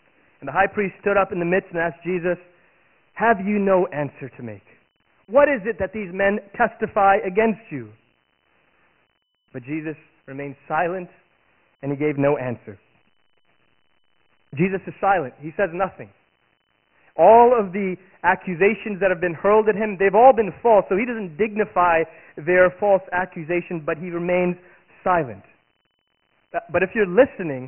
And the high priest stood up in the midst and asked Jesus, Have you no answer to make? What is it that these men testify against you? But Jesus remained silent and he gave no answer. Jesus is silent, he says nothing. All of the accusations that have been hurled at him, they've all been false, so he doesn't dignify their false accusation, but he remains silent. Uh, but if you're listening,